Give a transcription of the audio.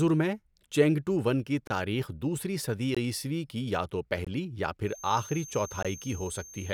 میں، چینگٹووَن کی تاریخ دوسری صدی عیسوی کی یا تو پہلی یا پھر آخری چوتھائی کی ہو سکتی ہے۔